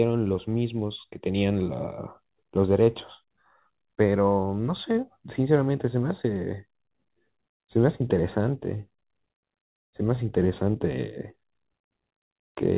hicieron los mismos que tenían la, los derechos, pero no sé, sinceramente se me hace, se me hace interesante, se me hace interesante que